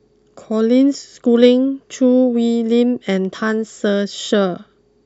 Colin Schooling Choo Hwee Lim and Tan Ser Cher